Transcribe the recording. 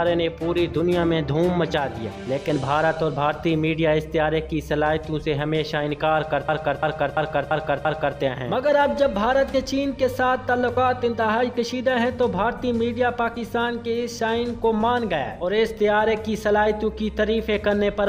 त्यारे ने पूरी दुनिया में धूम मचा दिया लेकिन भारत और भारतीय मीडिया इस त्यारे की सलाहियतों से हमेशा इनकार करते हैं मगर अब जब भारत के चीन के साथ तल्लु इंतहाई कशीदा है तो भारतीय मीडिया पाकिस्तान के इस शाइन को मान गया और इस त्यारे की सलाहितों की तारीफें करने पर